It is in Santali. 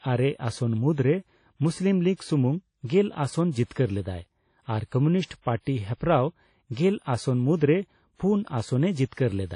ᱟᱨᱮ ᱟᱥᱚᱱ ᱢᱩᱫᱽᱨᱮ ᱢᱩᱥᱞᱤᱢ ᱞᱤᱜ ᱥᱩᱢᱩᱝ ᱜᱮᱞ ᱟᱥᱚᱱ ᱡᱤᱛᱠᱟᱹᱨ ᱞᱮᱫᱟᱭ ᱟᱨ ᱠᱚᱢᱤᱩᱱᱤᱥᱴ ᱯᱟᱨᱴᱤ ᱦᱮᱯᱨᱟᱣ ᱜᱮᱞ ᱟᱥᱚᱱ ᱢᱩᱫᱽᱨᱮ ᱯᱩᱱ ᱟᱥᱚᱱᱮ ᱡᱤᱛᱠᱟᱹᱨ ᱞᱮᱫᱟᱭ᱾